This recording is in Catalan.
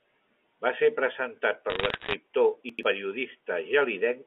Va ser presentat per l'escriptor i periodista gelidenc